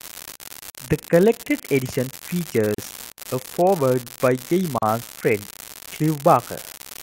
The collected edition features a foreword by Gaiman's friend Clive Barker.